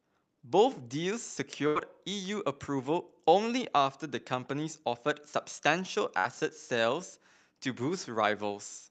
both deals secured E U approval only after the companies offered substantial asset sales to boost rivals